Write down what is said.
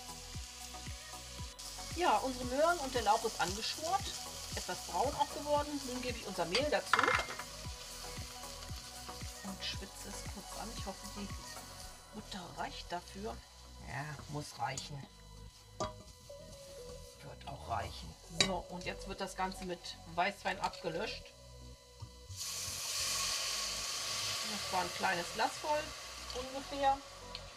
Ja, unsere Möhren und der Lauch ist angeschmort etwas braun auch geworden. Nun gebe ich unser Mehl dazu und schwitze es kurz an. Ich hoffe, die Butter reicht dafür. Ja, muss reichen. Wird auch reichen. So, und jetzt wird das Ganze mit Weißwein abgelöscht. Das war ein kleines Glas voll ungefähr.